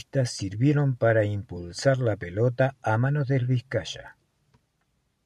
sirvieron para impulsar la pelota a mano en Vizcaya.